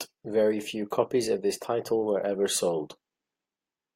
very few copies of this title were ever sold.